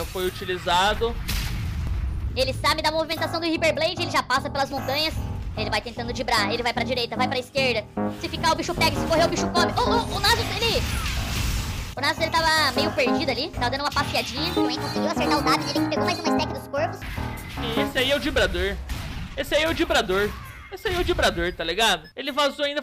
foi utilizado. Ele sabe da movimentação do Riverblade, ele já passa pelas montanhas. Ele vai tentando dibrar, ele vai pra direita, vai pra esquerda. Se ficar, o bicho pega, se correr, o bicho come. Oh, oh, o Nasus, ele... O Nasus, ele tava meio perdido ali, tava dando uma passeadinha. O Ren conseguiu acertar o W. ele pegou mais uma stack dos corvos. Esse aí é o Dibrador. Esse aí é o Dibrador aí é o vibrador, tá ligado? Ele vazou ainda